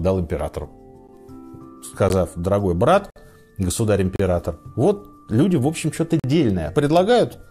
отдал императору. Сказав, дорогой брат, государь-император. Вот люди, в общем, что-то дельное предлагают,